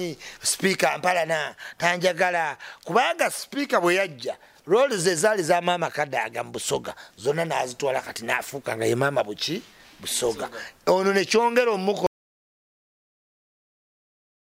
sipiika mpalana tanjagala kubanga sipiika bwe yajja roli zezaali zamaama kadaaga mubusoga zonna nazitwala kati nafuuka nga yemaama buki busoga ono nekyongera omukolaki bukeediya